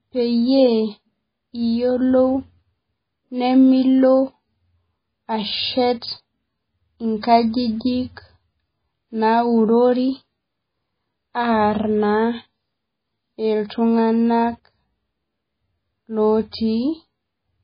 peiyolou ajo nemilo ashet nkajijik naurori aar na ltunganak lotii